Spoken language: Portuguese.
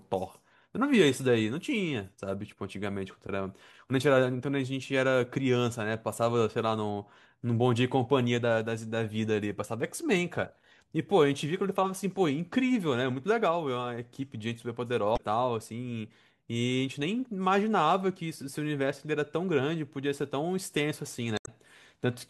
Thor. Eu não via isso daí, não tinha, sabe? Tipo, antigamente, quando era, quando a gente era, quando a gente era criança, né? Passava, sei lá, num, num Bom Dia e Companhia da, das- da vida ali, passava X-Men, e, pô, a gente viu que ele falava assim, pô, é incrível, né? Muito legal, é uma equipe de gente super poderosa tal, assim. E a gente nem imaginava que isso- esse universo ele era tão grande, podia ser tão extenso assim, né? Tanto